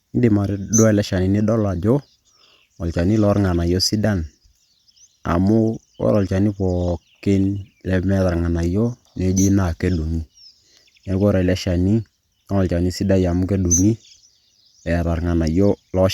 Olchani ele loorng'aniyio sidan, amu ore olchani pooki lemeeta irng'anayio, neji naa kedung'i. Olchani sidai amu kedung'i eeta irng'anayio